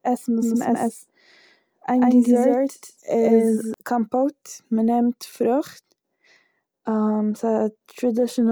עסן וואס מ'עסט, איין דיזערט איז קאמפאוט, מ'נעמט פרוכט ס'איז א טראדישענעל